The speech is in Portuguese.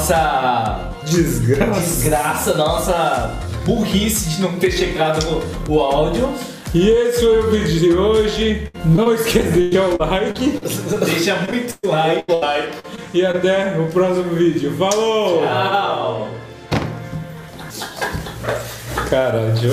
nossa desgraça. desgraça, da nossa burrice de não ter chegado o, o áudio. E esse foi o vídeo de hoje. Não esqueça de deixar o like. Deixa muito like. Muito like. E até o próximo vídeo. Falou! Tchau! Cara, de